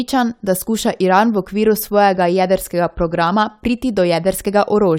prepričan, da skuša Iran v okviru svojega jedrskega programa priti do jedrskega